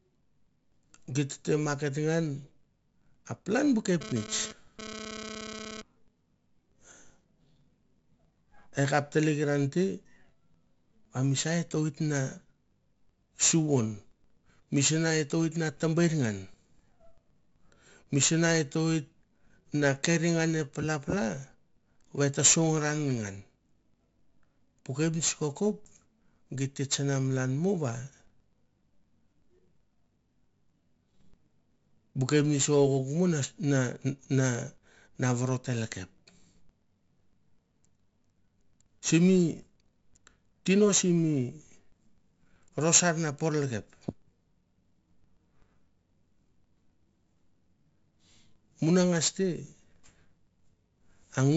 gita temarkitnngan a palan bu kepnits ekapteleknan te a misai ta wat na mi suon misna aterveatna suen a misa ater waitna suon mi misna atemborr ngan misna ate wait na kerry ra palapalan wet a sor va ngan bu kepnits kokouk get te chana malan mu wa bu kepnets kokouk no vorotlakep simi tino sime rosaw na por lakep munagraste a